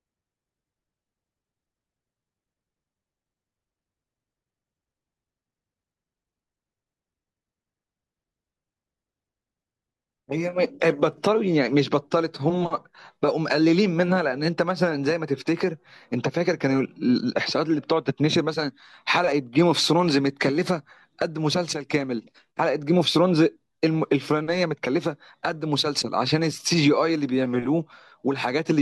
هي م- آه، بطلوا يعني مش بطلت هم بقوا مقللين منها لان انت مثلا زي ما تفتكر انت فاكر كان ال- الاحصاءات اللي بتقعد تتنشر مثلا حلقه جيم اوف ثرونز متكلفه قد مسلسل كامل حلقه جيم اوف ثرونز الفلانيه متكلفه قد مسلسل عشان السي جي اي اللي بيعملوه والحاجات اللي